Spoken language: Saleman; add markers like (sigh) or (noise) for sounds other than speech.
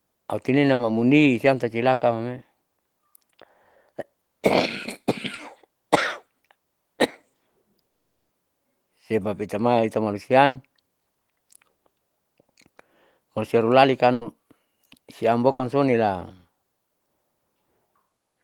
autininamam muni siam cilakaame (noise) sebab itama itamalusian (noise) malusia luralikan siam bokon sonila